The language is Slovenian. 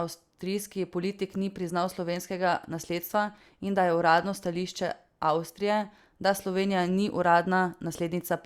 avstrijski politik ni priznal slovenskega nasledstva in da je uradno stališče Avstrije, da Slovenija ni uradna naslednica